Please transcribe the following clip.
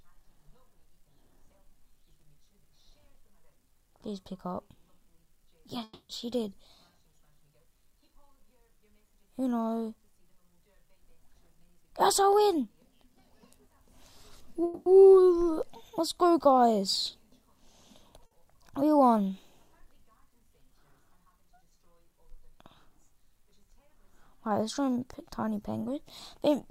Please pick up. Yes, she did. You know. That's our win! Woo! Let's go, guys. We won. Right, let's Tiny Penguin.